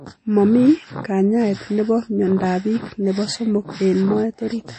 Mamii kanyaet nepo miondop piik nepo somok eng moet oriit